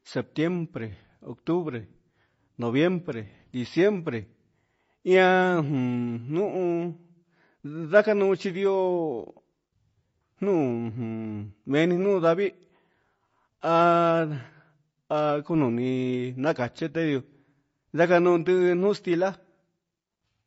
septiembre, octubre, noviembre, diciembre ian jun nu'ú ndakanu chindió nujun meni no'o ndavii há ha ku noni nache ihó ndakanundo nuu tixla'a.